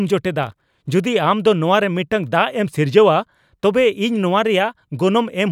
ᱡᱚᱴᱮᱫᱟ ! ᱡᱩᱫᱤ ᱟᱢ ᱫᱚ ᱱᱚᱣᱟᱨᱮ ᱢᱤᱫᱴᱟᱝ ᱫᱟᱜ ᱮᱢ ᱥᱤᱨᱡᱟᱹᱣᱼᱟ ᱛᱚᱵᱮ ᱤᱧ ᱱᱚᱣᱟ ᱨᱮᱭᱟᱜ ᱜᱚᱱᱚᱝ ᱮᱢ